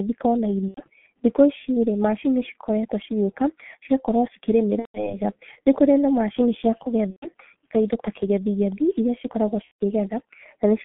magĩthika ona irio, thikũ ici rĩ, macini cikoretwo cigĩũka cigakorwo cikĩrĩmĩra wega. Nĩkũrĩ na macini cia kũgetha, ta indo ta kĩgethigethi iria cikoragwo cikĩgetha na nĩ